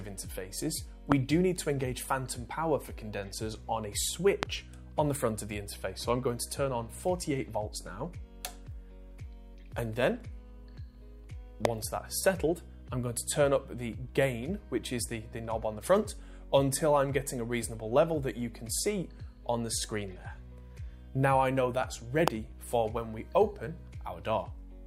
of interfaces, we do need to engage phantom power for condensers on a switch on the front of the interface. So I'm going to turn on 48 volts now. And then once that's settled, I'm going to turn up the gain, which is the, the knob on the front, until I'm getting a reasonable level that you can see on the screen there. Now I know that's ready for when we open our DAW.